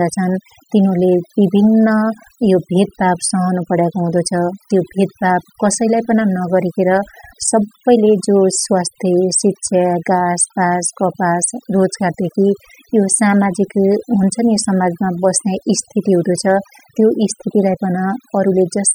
हुदा छन् तिनुले बिभिन्न यो भेदभाब सहनु पण्याको हुदो छ त्यो भेदभाब कसैलाई पन नगरीखेर सब्बैले जो स्वास्थ्य, शिक्षा, गास बाँस ,कपास, रोजगार देखी यो सामाजिक हुन्छ नि समाजमा बस्न्या स्थिति हुदो छ त्यो स्थितिलाई पन अरुले जस्सै